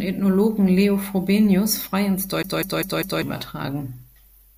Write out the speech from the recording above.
Ethnologen Leo Frobenius frei ins Deutsche übertragen.